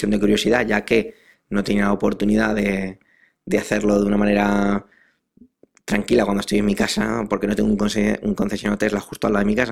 de curiosidad, ya que no tenía la oportunidad de, hacerlo de una manera tranquila cuando estoy en mi casa, porque no tengo un, concesionario Tesla justo al lado de mi casa,